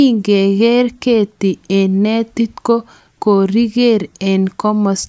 kigeren keti en netit ko koriger en komostaku.